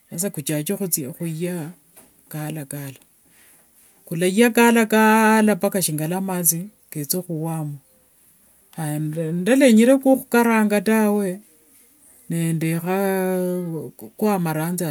Sasa kuchake khuya kalakala. Kulaya kalakalaa mpaka shingaluamathi kethuhuwamo. Aya, ndalenyere kokukaranga tawe, nendekha kwamarathasi.